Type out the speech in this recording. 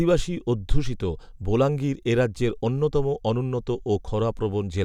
আদিবাসী অধ্যুষিত বোলাঙ্গির এ রাজ্যের অন্যতম অনুন্নত ও খরাপ্রবণ